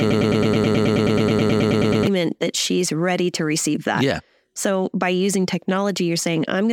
agreement that she's ready to receive that. Yeah. So by using technology, you're saying, I'm